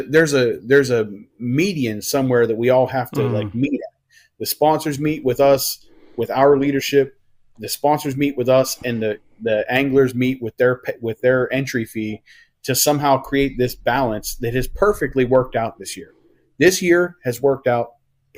there's a there's a median somewhere that we all have to mm. like meet the sponsors meet with us, with our leadership. The sponsors meet with us, and the the anglers meet with their with their entry fee to somehow create this balance that has perfectly worked out this year. This year has worked out